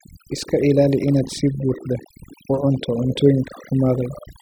Iska ilaali inaad si buuxda u cunto cuntooyinka xumaaday.